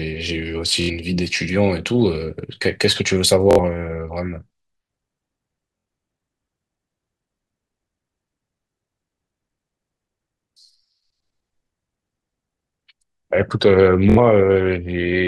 j'ai eu aussi une vie d'étudiant et tout. euh, qu'est- qu'est-ce que tu veux savoir euh, vraiment? Bah, écoute, euh, moi, euh, j'ai-